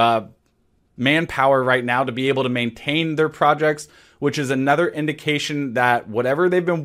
uh, manpower right now to be able to maintain their projects, which is another indication that whatever they've been